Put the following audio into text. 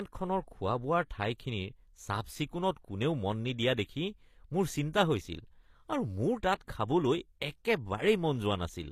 খোৱা-বোৱাৰ ঠাইখিনিৰ চাফ-চিকুণত কোনেও মন নিদিয়া দেখি মোৰ চিন্তা হৈছিল আৰু মোৰ তাত খাবলৈ একেবাৰে মন যোৱা নাছিল।